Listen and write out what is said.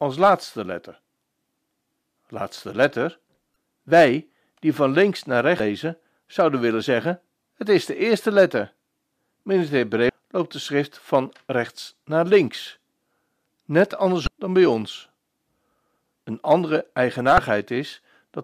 als laatste letter. Laatste letter? Wij die van links naar rechts lezen, zouden willen zeggen: het is de eerste letter maar in het Hebreeuws loopt de schrift van rechts naar links. Net andersom dan bij ons. Een andere eigenaardigheid is dat